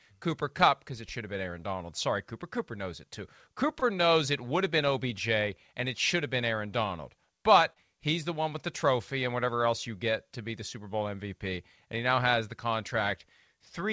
Cooper Kupp because it should have been Aaron Donald. Sorry, Cooper. Cooper knows it too. Cooper knows it would have been OBJ and it should have been Aaron Donald, but he's the one with the trophy and whatever else you get to be the Super Bowl MVP, and he now has the contract, three